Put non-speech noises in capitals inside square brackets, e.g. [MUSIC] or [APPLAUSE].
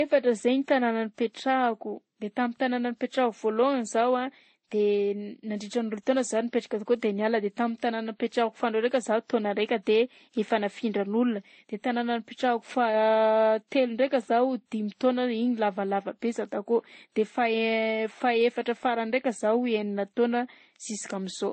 efatra zay ny tanàna nipetrahako, de tamin'ny tanàna nipetrahako voalohany zao a de nadritran'ny roa taona zaho nipetraka takao de niala, de tamin'ny tanàna nipetrahako faharoy ndraika zaho de taona raika de efa nafindran'olona, de tanàna nipetrahako faha- [HESITATION] telo ndraika zao dimy taona igny lavalava be za takao, de faha- [HESITATION] fahaefatra farany ndraika zaho enina taona jusk'am'zao.